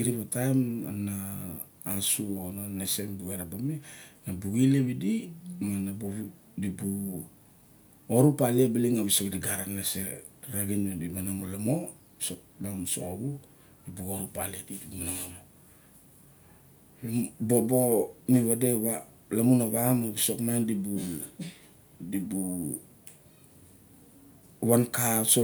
xirip a taim a taim asu moxa nenese mi bu eraba me. Na bu ilep idi ma na bu orup palie a visok di gat a nenese raxin di monong mon lamo. Visok miang muso ka va di bu orub palie di di monong lamo. Bobo mi wade xa, lamun awa ma visok miang di bu, van ka uso